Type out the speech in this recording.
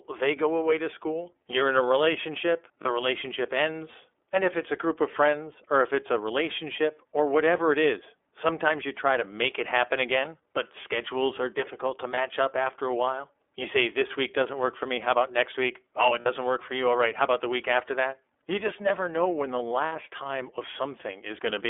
they go away to school. You're in a relationship, the relationship ends. And if it's a group of friends, or if it's a relationship, or whatever it is, sometimes you try to make it happen again, but schedules are difficult to match up after a while. You say this week doesn't work for me. How about next week? Oh, it doesn't work for you. All right. How about the week after that? You just never know when the last time of something is going to